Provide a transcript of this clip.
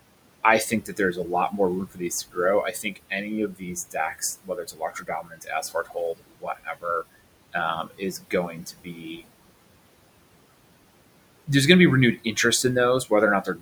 I think that there's a lot more room for these to grow. I think any of these decks, whether it's Electro Dominance, As Foretold, whatever, um, is going to be. There's going to be renewed interest in those. Whether or not they're